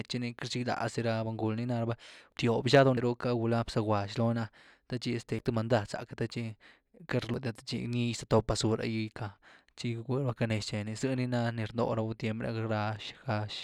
tchi ni queity rchigláz dy ra buny-gul, chi nii naráaba btyob xgá do rucká gulá bzágwash lony’ah te tchi th mandad záck’e tchi queity rluy tchi nix tóp basur’e gy gýcká, tchi gygwënu canes tcheni, zëh ni na ni rndoob ra buny tiem’e áh, rax